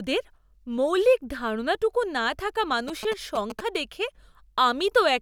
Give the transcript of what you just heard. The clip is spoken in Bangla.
সুদের মৌলিক ধারণাটুকু না থাকা মানুষের সংখ্যা দেখে আমি তো